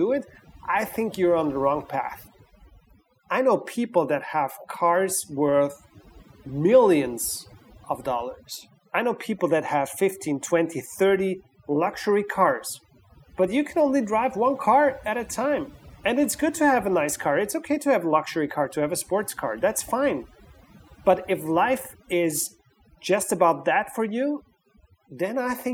do it, I think you're on the wrong path. I know people that have cars worth millions of dollars. I know people that have 15, 20, 30 luxury cars. But you can only drive one car at a time. And it's good to have a nice car. It's okay to have a luxury car, to have a sports car. That's fine. But if life is just about that for you, then I think